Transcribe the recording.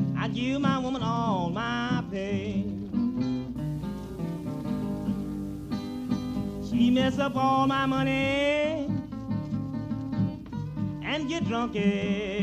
I give my woman all my pay. She mess up all my money and get drunk every